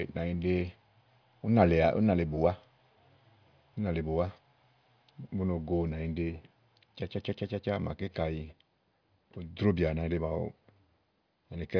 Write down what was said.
nànyiɖe ùnà lèe bùwà, únà lèe bùwà, bú no go nànyiɖe cá cá cácá cá màaké kayi bù téwu bìà nànyiɖe màawu anikɛ́